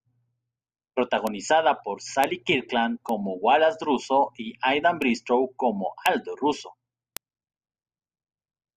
Protagonizada por Sally Kirkland como Wallace Russo y Aidan Bristow como Aldo Russo.